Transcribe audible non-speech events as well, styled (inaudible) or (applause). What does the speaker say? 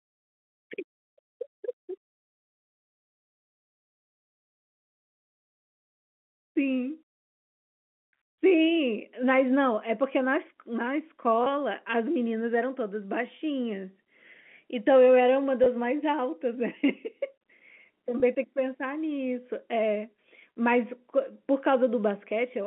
Sim. Sim, mas não, é porque na, es- na escola as meninas eram todas baixinhas. Então eu era uma das mais altas, né? (laughs) Também tem que pensar nisso. É. Mas co- por causa do basquete, eu